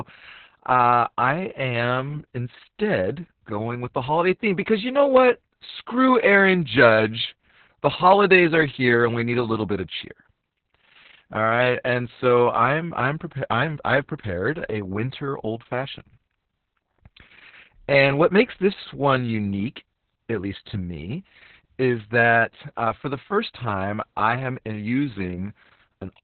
uh, I am instead going with the holiday theme because you know what? Screw Aaron Judge. The holidays are here and we need a little bit of cheer. All right. And so I'm I'm prepared I'm I've prepared a winter old fashioned. And what makes this one unique at least to me, is that uh, for the first time, I am using an